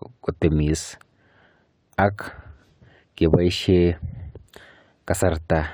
kotemis ak keboishe kasarta